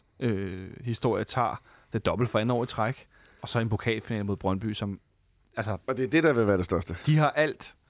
øh, historie tager det dobbelt for andet år i træk. Og så en pokalfinale mod Brøndby, som... Altså, og det er det, der vil være det største. De har alt.